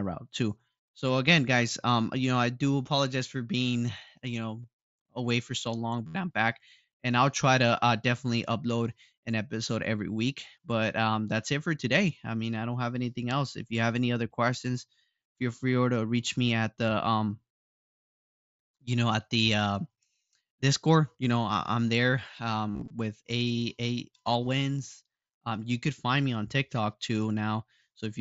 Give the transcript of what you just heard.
route too so again guys um you know i do apologize for being you know away for so long but i'm back and i'll try to uh, definitely upload an episode every week but um that's it for today i mean i don't have anything else if you have any other questions feel free or to reach me at the um you know, at the uh, Discord, you know, I, am there um, with a a all wins. Um, you could find me on TikTok too now. So if